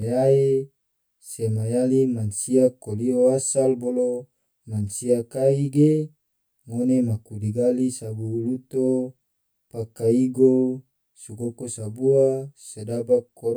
mayae, sema yali mansia koliho asal bolo mansia kai ge ngone maku digali saguluto, paka igo, sugoko sabua, sodaba koro